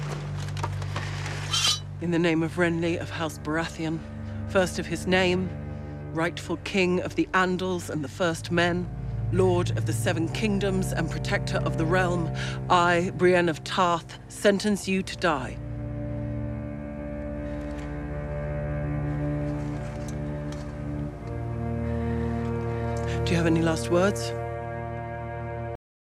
In the name of Renly of House Baratheon, first of his name, rightful king of the Andals and the First Men, Lord of the Seven Kingdoms and Protector of the Realm, I, Brienne of Tarth, sentence you to die. Do you have any last words?